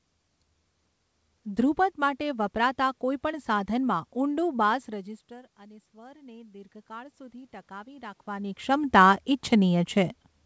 ધ્રુપદ માટે વપરાતા કોઈપણ સાધનમાં ઊંડું બાસ રજીસ્ટર અને સ્વરને દીર્ઘકાળ સુધી ટકાવી રાખવાની ક્ષમતા ઈચ્છનીય છે.